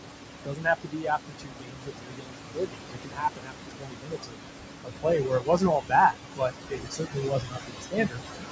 doesn't have to be after two games or three games or four games. It can happen after 20 minutes of a play where it wasn't all bad, but it, it certainly wasn't up to the standard.